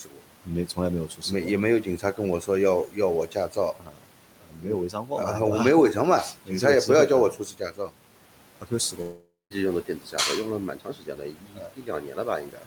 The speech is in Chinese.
过，你们从来没有出示过，没也没有警察跟我说要要我驾照啊。啊，你没有违章过吗？我没违章嘛，警察也不要叫我出示驾照，啊，可以试过直用的电子驾照，用了蛮长时间了，一一两年了吧，应该。